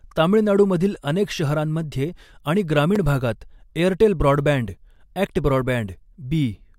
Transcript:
तामिळनाडूमधील अनेक शहरांमध्ये आणि ग्रामीण भागात, एअरटेल ब्रॉडबँड, ऍक्ट ब्रॉडबँड, बी.